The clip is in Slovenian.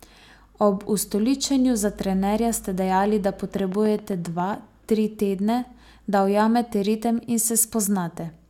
Ob ustoličenju za trenerja ste dejali, da potrebujete dva, tri tedne, da ujamete ritem in se spoznate.